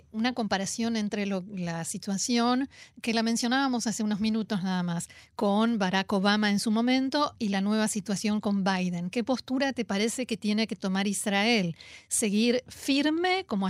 una comparación entre la situación que la mencionábamos hace unos minutos nada más, con Barack Obama en su momento y la nueva situación con Biden. ¿Qué postura te parece que tiene que tomar Israel? ¿Seguir firme como